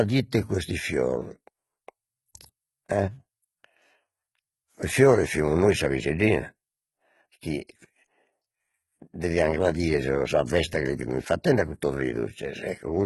gradite questi fior a sos fiores fimus nois sa piseddina chi devian gradire sa festa chi li fimus fattende a custos reduces ecco